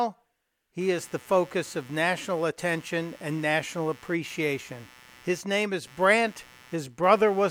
he is the focus of national attention and national appreciation. His name is Brandt. his brother was